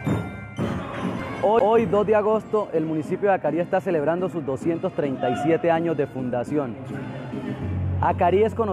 Hoy, 2 de agosto, el municipio de Acarí está celebrando sus 237 años de fundación. Acarí es